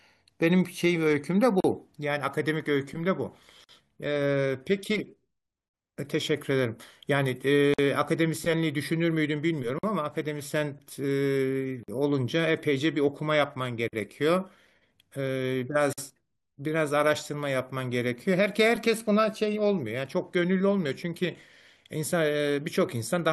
Benim şeyim öyküm de bu. Yani akademik öyküm de bu. Ee, peki e, teşekkür ederim. Yani e, akademisyenliği düşünür müydüm bilmiyorum ama akademisyen e, olunca epeyce bir okuma yapman gerekiyor. Ee, biraz biraz araştırma yapman gerekiyor. Herke herkes buna şey olmuyor. Yani çok gönüllü olmuyor. Çünkü insan e, birçok insan